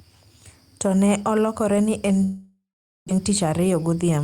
to ne olokore ni en chieng' tich ariyo godhiambo.